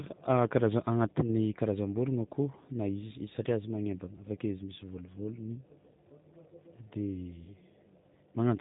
Karaza- agnatiny karazam-bôrogno akôho na izy satria izy magnaimbagna aveo izy misy vôlovôlony, de magnantody.